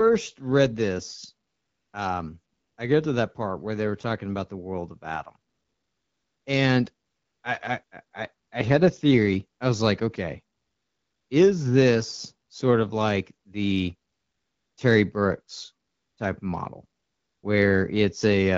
first read this, um, I go to that part where they were talking about the world of Adam, and I, I, I, I had a theory. I was like, okay, is this sort of like the Terry Brooks type model, where it's a,